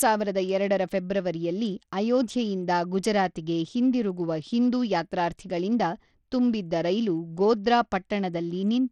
ಸಾವಿರದ ಎರಡರ ಫೆಬ್ರವರಿಯಲ್ಲಿ ಅಯೋಧ್ಯೆಯಿಂದ ಗುಜರಾತಿಗೆ ಹಿಂದಿರುಗುವ ಹಿಂದೂ ಯಾತ್ರಾರ್ಥಿಗಳಿಂದ ತುಂಬಿದ್ದ ರೈಲು ಗೋಧ್ರಾ ಪಟ್ಟಣದಲ್ಲಿ